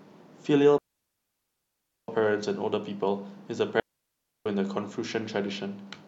filial parents and older people is A paramount in the Confucian tradition